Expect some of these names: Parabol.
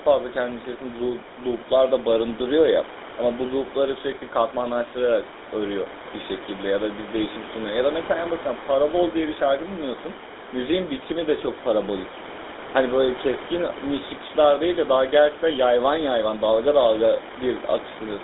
fazla kendi içerisinde loo- looplar da barındırıyor ya. Ama bu loopları sürekli katmanlaştırarak örüyor bir şekilde ya da bir değişim sunuyor. Ya da mesela en basitinden Parabol diye bir şarkı dinliyorsun. Müziğin biçimi de çok parabolik. Hani böyle keskin iniş çıkışlar değil de daha gerçekten yayvan yayvan dalga dalga bir akış sunuyor